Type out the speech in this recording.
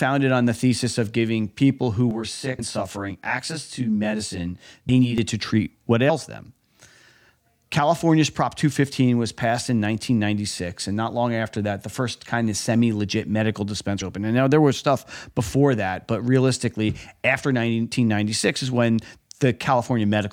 founded on the thesis of giving people who were sick and suffering access to medicine they needed to treat what ails them. California's Prop 215 was passed in 1996, and not long after that, the first kind of semi legit medical dispensaries opened. And now there was stuff before that, but realistically, after 1996 is when the California medical